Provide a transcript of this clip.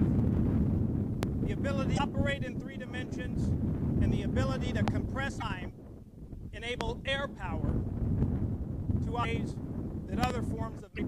the ability operate in three dimensions, and the ability to compress time enable air power to ways that other forms of